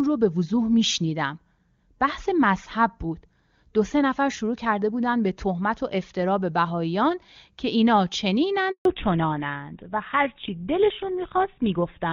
رو به وضوح میشنیدم. بحث مذهب بود دو سه نفر شروع کرده بودند به تهمت و افترا به بهاییان که اینا چنینند و چنانند و هرچی دلشون میخواست میگفتند.